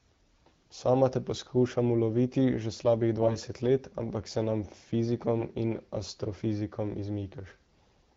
Sama te poskušam uloviti že slabih dvajset let, ampak se nam fizikom in astrofizikom izmikaš.